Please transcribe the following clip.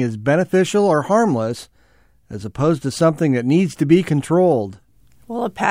is beneficial or harmless, as opposed to something that needs to be controlled. Well, a